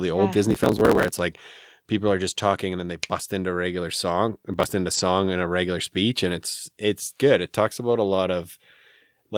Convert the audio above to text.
the old yeah. Disney films were, where it's like people are just talking and then they bust into a regular song and bust into song and a regular speech, and it's it's good. It talks about a lot of